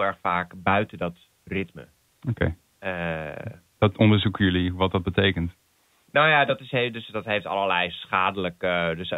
erg vaak buiten dat ritme. Oké. Eh, dat onderzoeken jullie, wat dat betekent? Nou ja, dat, is, dus dat heeft allerlei schadelijke. Dus